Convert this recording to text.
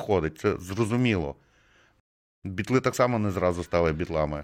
виходить. Це зрозуміло. Бітли так само не зразу стали бітлами.